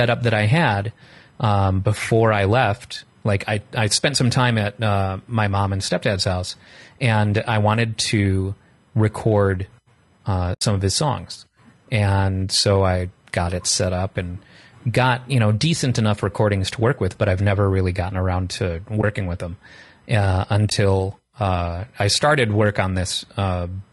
setup that I had um, before I left, like I I spent some time at uh, my mom and stepdad's house, and I wanted to record uh, some of his songs, and so I got it set up and got you know decent enough recordings to work with, but I've never really gotten around to working with them uh, until uh, I started work on this uh,